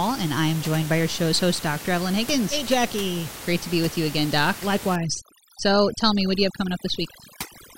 and I am joined by your show's host, Dr. Evelyn Higgins. Hey, Jackie. Great to be with you again, Doc. Likewise. So tell me, what do you have coming up this week?